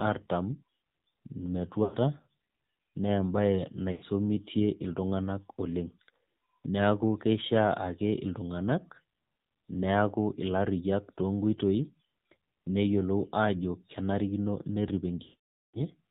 artam metuata naa mbae naisomitie iltung'ana oleng neeku keishaa iltung'ana neeku ilariyiak too nkoitoi neyiolou Ajo kenarikino nerip enkishui